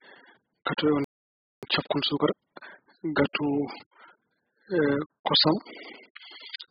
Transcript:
gato y un chafco en sukar, gatuuu, eh, cosom,